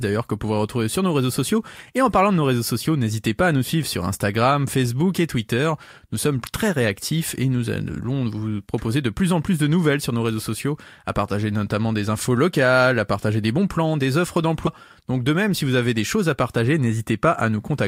d'ailleurs que vous pouvez retrouver sur nos réseaux sociaux. Et en parlant de nos réseaux sociaux, n'hésitez pas à nous suivre sur Instagram, Facebook et Twitter. Nous sommes très réactifs et nous allons vous proposer de plus en plus de nouvelles sur nos réseaux sociaux, à partager notamment des infos locales, à partager des bons plans, des offres d'emploi. Donc de même, si vous avez des choses à partager, n'hésitez pas à nous contacter.